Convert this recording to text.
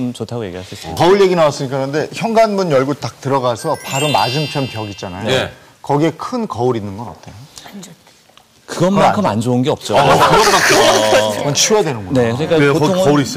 좀 좋다고 얘기할 수있어요 거울 얘기 나왔으니까 그런데 현관문 열고 딱 들어가서 바로 맞은편 벽 있잖아요. 네. 거기에 큰 거울 있는 건 어때요? 안 좋다. 그것만큼 안 좋은 게 없죠. 아, 뭐 그건 치워야 어. 되는구나. 네, 그러니까 왜 보통은 거울 있어요?